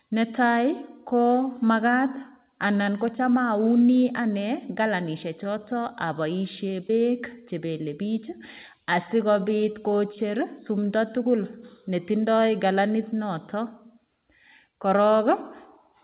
netai ko makat anan kocham auni ane kalanisiechoto aboisie beek che belebich ii, asikobit kocher sumdo tugul ne tindoi kalanit noto, korok ii,